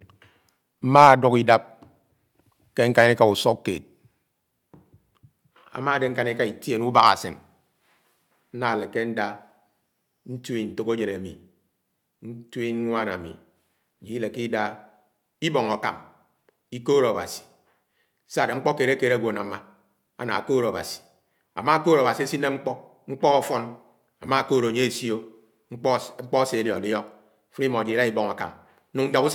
Mmádúk idáp ké ñkàniká ùsùkheéd amádé ñkáníká, ìtion ùbákùsén ñná lèkéndá ñtué ñtok àjén àmì,, ñtùé ñwàn àmí àjíd ìlékè-ida ìbóng àkám ìkoód Awasi sàádé mkpọ kéed-keéd ágwó ánàmá áná akoód Awasi, ámá akood Awasi asin ké mkpọ, mkpọ àfón ámá àkoód añye asió mkpọ ase aliliọk, àfuré imọ àjíd ìlá ìbóng àkám núng ñják useñ